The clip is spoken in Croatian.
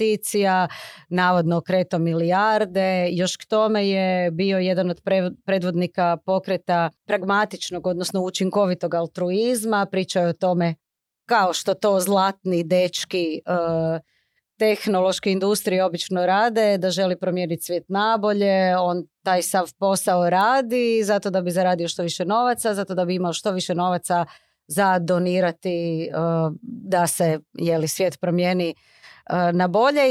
investicija, navodno kreto milijarde. Još k tome je bio jedan od predvodnika pokreta pragmatičnog, odnosno učinkovitog altruizma. Pričao je o tome kao što to zlatni dečki eh, tehnološke industrije obično rade, da želi promijeniti svijet nabolje, on taj sav posao radi zato da bi zaradio što više novaca, zato da bi imao što više novaca za donirati e, da se li svijet promijeni e, na bolje.